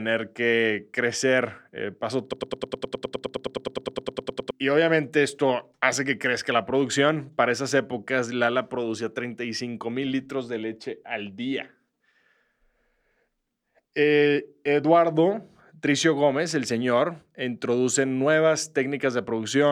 tener que crecer eh, paso obviamente esto hace que crezca la producción. Para esas épocas, Lala producía 35 mil litros de leche al día. Eh, Eduardo Tricio Gómez, el señor, introduce nuevas técnicas de producción,